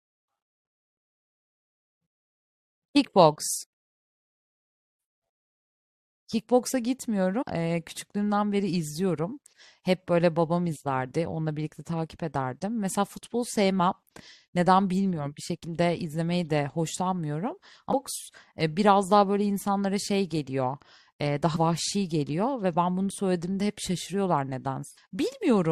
Kickbox. Kickboksa gitmiyorum eee, küçüklüğümden beri izliyorum. Hep böyle babam izlerdi. Onunla birlikte takip ederdim. Mesela futbol sevmem. Neden bilmiyorum. Bir şekilde izlemeyi de hoşlanmıyorum. Ama kickboks e, biraz daha böyle insanlara şey geliyor. e, daha vahşi geliyor ve ben bunu söylediğimde hep şaşırıyorlar nedense. Bilmiyorum